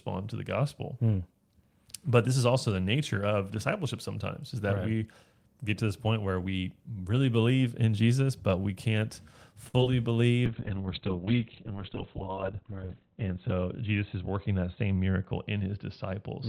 respond to the gospel. Mm. But this is also the nature of discipleship. Sometimes is that right. we get to this point where we really believe in Jesus, but we can't fully believe and we're still weak and we're still flawed. Right. And so Jesus is working that same miracle in his disciples. Mm.